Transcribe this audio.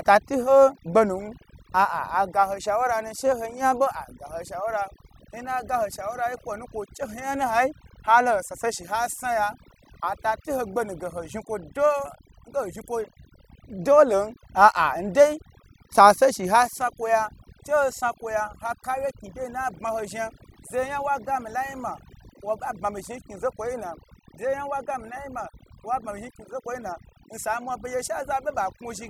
ata tu ho gbenu a'a agaho shawarana she ho nya ɓo agaho shawara, nna ga ho shawara yi kwonu kwo che ho nyanu hai halo hoi sase shi ha snaya ata tu ho gbe nu ge ho zhni kwo do-o nge ho zhni kwo dolen a'a ndei seha se shi ha sna kwoya she ho sna kwoya ha kauye knyi dei nu'a bma ho zhmia, zeye nya nwa gami lai ma kwo ɓa bmami zhni ri knyi zo kwo yi nu'a? Zeye nya nwa gami lai ma kwo ɓa bma mi zhni n knyi zokwo yi nu'a. N sai mua begye sha zaza ɓe ɓa knwuzhi